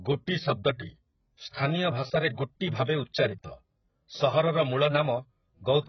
ଗୁଟି ଶବ୍ଦଟି, ସ୍ଥାନୀୟ ଭାଷାରେ ଗୁଟ୍ଟୀ ଭାବେ ଉଚ୍ଚାରିତ, ସହରର ମୂଳ ନାମ